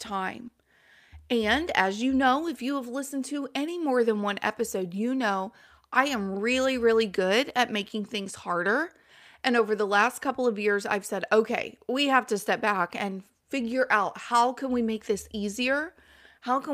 time. And as you know, if you have listened to any more than one episode, you know I am really, really good at making things harder and over the last couple of years, I've said, okay, we have to step back and figure out how can we make this easier? How can